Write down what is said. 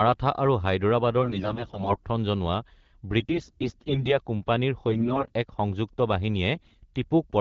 মাৰাঠা আৰু হায়দৰাবাদৰ নিজামে সমৰ্থন জনোৱা ব্ৰিটিছ ইষ্ট ইণ্ডিয়া কোম্পানীৰ সৈন্যৰ এক সংযুক্ত বাহিনীয়ে টিপুক